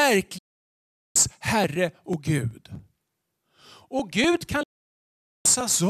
verklighetens Herre och Gud. Och Gud kan låtsas